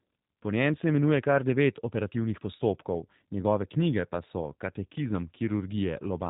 Po njem se imenuje kar devet operativnih postopkov, njegove knjige pa so katekizem kirurgije